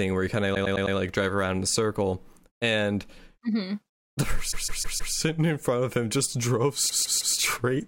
thing where you kind of like drive around in a circle and mm-hmm. the person in front of him just drove straight